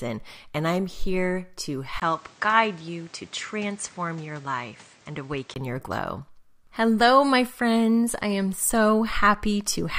and I'm here to help guide you to transform your life and awaken your glow. Hello, my friends. I am so happy to